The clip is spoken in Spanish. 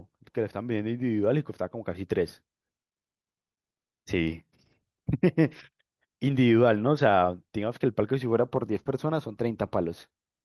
que la están vendiendo individual y costaba como casi tres. Sí, individual, ¿no? O sea, digamos que el palco si fuera por 10 personas son 30 palos.